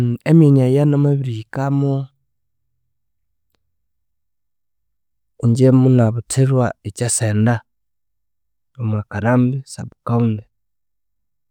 emyanya eyanamabihikamu, ingye munabuthirwa ekyasenda omwa karambi Sub- county